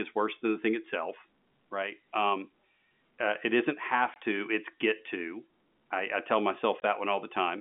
is worse than the thing itself, right? Um, uh, it isn't have to, it's get to. I, I, tell myself that one all the time.